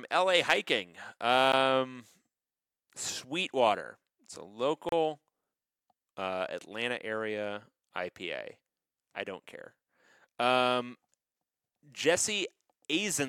LA hiking? Um, Sweetwater. It's a local uh, Atlanta area IPA. I don't care. Um, Jesse